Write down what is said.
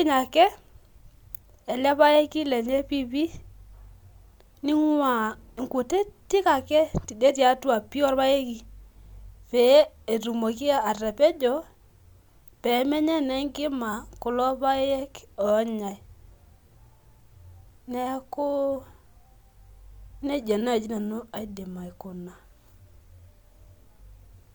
ake ele paeki lenye piipii ning'ua nkutitik ake tidie tiatua pii orpaeki pee etumoki atapejo pee menya naa enkima kulo paek oonyai. Neeku neija naaji nanu aidim aikuna.